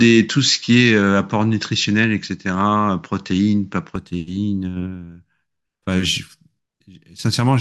des tout ce qui est euh, apport nutritionnel, etc., euh, protéines, pas protéines, euh, enfin, j'y- sincèrement,